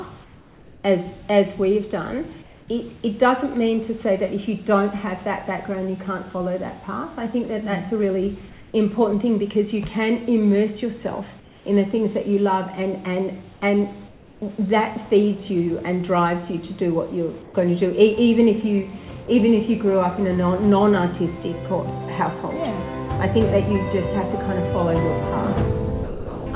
as, as we've done, it, it doesn't mean to say that if you don't have that background, you can't follow that path. I think that that's a really important thing because you can immerse yourself in the things that you love and, and, and that feeds you and drives you to do what you're going to do, e- even if you even if you grew up in a non, non-artistic household. Yeah. I think that you just have to kind of follow your path.